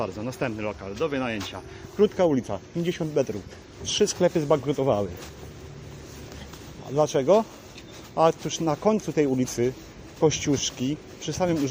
bardzo, następny lokal do wynajęcia. Krótka ulica, 50 metrów. Trzy sklepy zbankrutowały. A dlaczego? A tuż na końcu tej ulicy Kościuszki przy samym